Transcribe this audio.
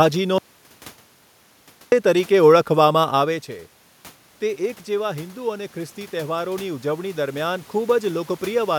શાકભાજીનો તરીકે ઓળખવામાં આવે છે, તે એક જેવા હિન્દુ અને ખ્રિસ્તી તહેવારોની ઉજવણી દરમિયાન ખૂબ જ લોકપ્રિય